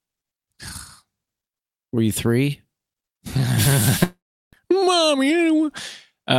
Were you 3? Mommy.